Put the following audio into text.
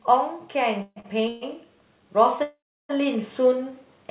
Ong Kian Peng Rosaline Soon and Lee